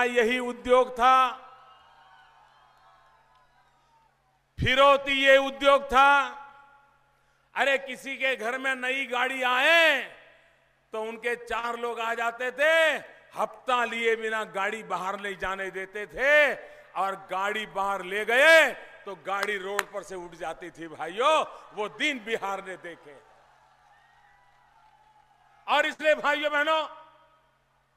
यही उद्योग था फिरौती ये उद्योग था अरे किसी के घर में नई गाड़ी आए तो उनके चार लोग आ जाते थे हफ्ता लिए बिना गाड़ी बाहर नहीं जाने देते थे और गाड़ी बाहर ले गए तो गाड़ी रोड पर से उठ जाती थी भाइयों वो दिन बिहार ने देखे और इसलिए भाइयों बहनों